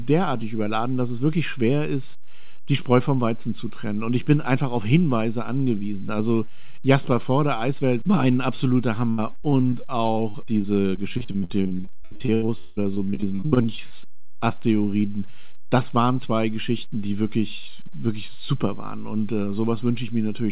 derartig überladen, dass es wirklich schwer ist, die Spreu vom Weizen zu trennen. Und ich bin einfach auf Hinweise angewiesen. Also Jasper vor der Eiswelt war ein absoluter Hammer und auch diese Geschichte mit dem Eterus oder so, mit diesem Mönchsasteroiden. Das waren zwei Geschichten, die wirklich, wirklich super waren. Und äh, sowas wünsche ich mir natürlich